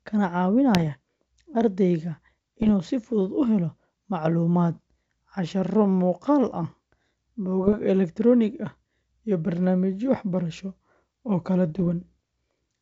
kana caawinaya ardayga inuu si fudud u helo macluumaad, casharro muuqaal ah, buugaag elektaroonik ah, iyo barnaamijyo waxbarasho oo kala duwan.